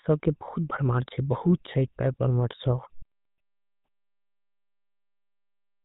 बहुत भरमार छे मैक्सिकन के धर्म रोमन छे।